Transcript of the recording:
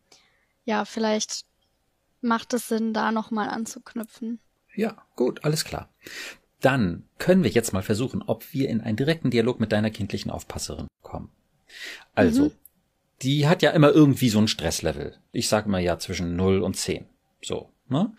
ja, vielleicht macht es Sinn, da nochmal anzuknüpfen. Ja, gut, alles klar. Dann können wir jetzt mal versuchen, ob wir in einen direkten Dialog mit deiner kindlichen Aufpasserin kommen. Also, mhm die hat ja immer irgendwie so ein Stresslevel. Ich sage immer ja zwischen 0 und 10. So. Ne?